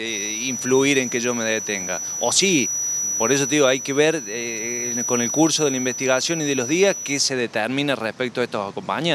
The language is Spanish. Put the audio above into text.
eh, influir en que yo me detenga. O sí, por eso te digo, hay que ver eh, eh, con el curso de la investigación y de los días qué se determina respecto a estos acompañantes.